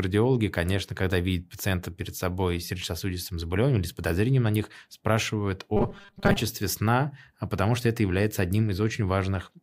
кардиологи, конечно, когда видят пациента перед собой с сердечно-сосудистым заболеванием или с подозрением на них, спрашивают о качестве сна, а потому что это является одним из очень важных